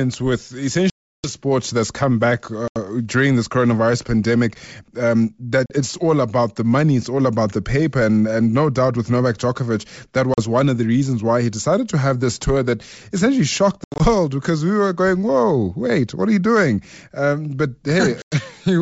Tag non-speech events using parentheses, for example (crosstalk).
with essentially sports that's come back uh, during this coronavirus pandemic um, that it's all about the money, it's all about the paper. And, and no doubt with Novak Djokovic, that was one of the reasons why he decided to have this tour that essentially shocked the (laughs) world because we were going, whoa, wait, what are you doing? Um, but hey, (laughs) he